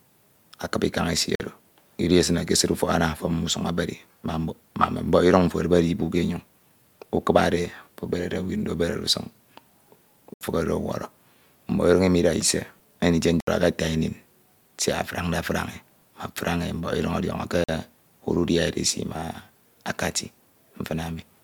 akibi kaña esi oro, idi esine ke esid ufọk anam ofo eben usuñoro mak mme mbọholduñ mfo edibere ibu ke enyoñ uduberede usuñ, ufik oro ọwọrọ mmo inyem ndida nsie enyem nditie nte edọhọ k’ata enim siak efrañde frañ e afrañ e mhọhọlduñ ọdiọñọ ke ku ududia edesi ma akati mfin emi